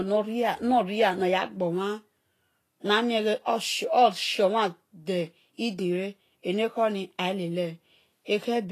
nor ria namie weh orshio mhan de idire enekhor ni alele ekhebe